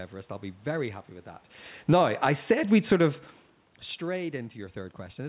Everest. I'll be very happy with that. Now, I said we'd sort of strayed into your third question.